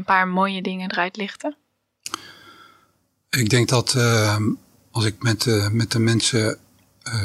paar mooie dingen eruit lichten? Ik denk dat eh, als ik met, uh, met de mensen